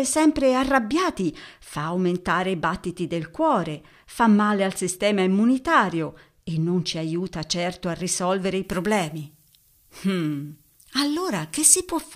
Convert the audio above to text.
sempre arrabbiati fa aumentare i battiti del cuore, fa male al sistema immunitario e non ci aiuta certo a risolvere i problemi. Hmm, allora che si può